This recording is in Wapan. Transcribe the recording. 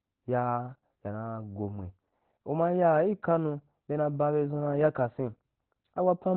yaa yana gomwe uma yaa i kanu be na ba bedʒun dan yakasin a wapan